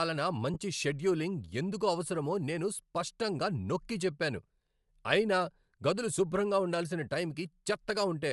మంచి షెడ్యూలింగ్ ఎందుకు అవసరమో నేను స్పష్టంగా నొక్కిచెప్పాను, అయినా గదులు శుభ్రంగా ఉండాల్సిన టైంకి చెత్తగా ఉంటె